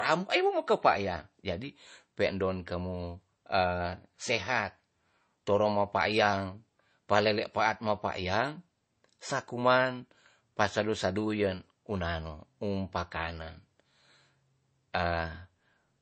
keram ai mo kepakyang jadi pe ndon kemu e sehat toro mo pakyang pa lele paat mapakyang sa kuman pa sadu saduyen unano um pakanen a